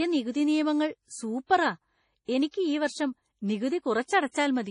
നികുതി നിയമങ്ങൾ സൂപ്പറാ! എനിക്ക് ഈ വർഷം നികുതി കുറച്ചടച്ചാൽ മതി !